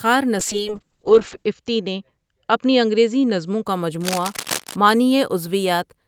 نسیم عرف افتی نے اپنی انگریزی نظموں کا مجموعہ معنئی عضویات